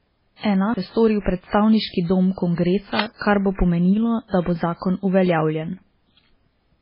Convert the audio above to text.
Enako še storil predstavniški dom kongresa, kar bo pomenilo, da bo zakon uveljavljen.